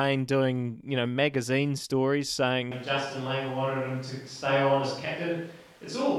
Paine doing you know magazine stories saying Justin Langer wanted him to stay on as captain. It's all